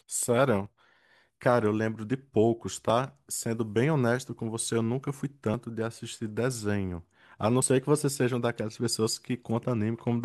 Sério? Cara, eu lembro de poucos, tá? Sendo bem honesto com você, eu nunca fui tanto de assistir desenho. A não ser que você seja uma daquelas pessoas que conta anime como